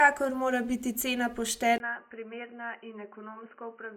Vsekakor mora biti cena poštena, primerna in ekonomsko